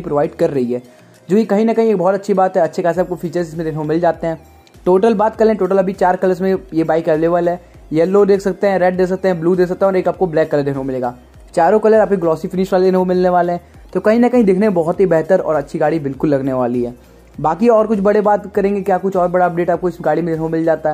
provide कर रही है जो कि कहीं ना कहीं एक बहुत अच्छी बात है अच्छे खासे आपको फीचर्स इसमें देखने को मिल जाते हैं टोटल बात कर लें टोटल अभी चार कलर्स में ये बाइक अवेलेबल है येलो देख सकते हैं रेड देख सकते हैं ब्लू देख सकते हैं और एक आपको ब्लैक कलर देखने को मिलेगा चारों कलर आपको ग्लॉसी फिनिश वाले देखने को मिलने वाले हैं तो कहीं ना कहीं दिखने बहुत ही बेहतर और अच्छी गाड़ी बिल्कुल लगने वाली है बाकी और कुछ बड़े बात करेंगे क्या कुछ और बड़ा अपडेट आपको इस गाड़ी में देखने को मिल जाता